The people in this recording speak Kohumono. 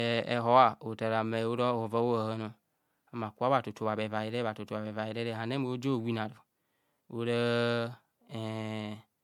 a'hohahan ma kubho bha tutua bhevaire bhatutua bhevaire ane mo winaru oraa e